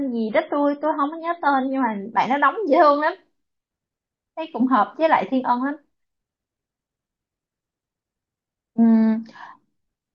gì đó tôi tôi không có nhớ tên nhưng mà bạn nó đóng dễ thương lắm thấy cũng hợp với lại Thiên Ân lắm Ừm,